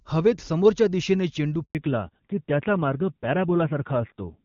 हवेत समोरच्या दिशेने चेंडू फेकला की त्याचा मार्ग पॅराबोलासारखा असतो.